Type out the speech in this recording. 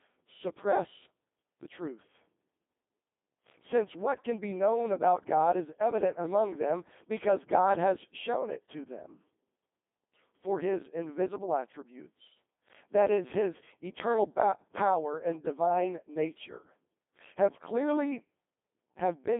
suppress the truth. Since what can be known about God is evident among them because God has shown it to them. For his invisible attributes, that is, his eternal power and divine nature, have clearly have been